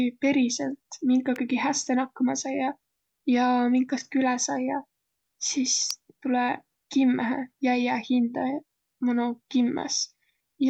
periselt minkagagiq häste nakkama saiaq ja minkastki üle saiaq, sis tulõ kimmähe jäiäq hindä manoq kimmäs